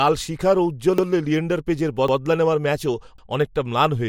কাল শিখার ঔজ্জ্বল্যে লিয়েণ্ডার পেজের বদলা নেওয়ার ম্যাচও অনেকটা ম্লান